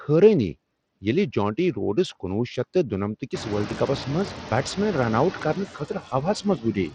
حٲرٲنی ییٚلہ Jonty Rhodes کنُوُہ شیتھ تہٕ دُنمتھ کِس ورلڈ کپس منٛز بیٹسمینس رن آوٹ کرنہٕ خٲطرٕ ہوہَس منٛز وُڈیو۔